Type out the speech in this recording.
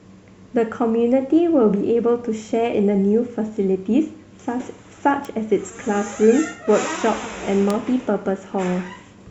the community will be able to share in the new facilities such such as its classrooms workshops and multipurpose hall